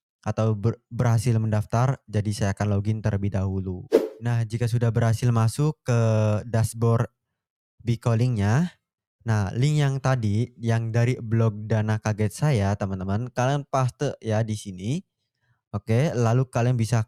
atau ber berhasil mendaftar, jadi saya akan login terlebih dahulu. Nah, jika sudah berhasil masuk ke dashboard Bcallingnya, nah link yang tadi yang dari blog dana kaget saya teman-teman, kalian paste ya di sini. Oke, lalu kalian bisa